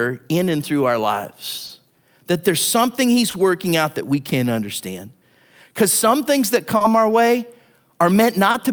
in and through our lives, that there's something He's working out that we can't understand. Because some things that come our way, are meant not to